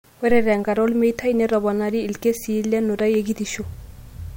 Ore te nkata olmeitai netoponari lkesii le nutai ekitisho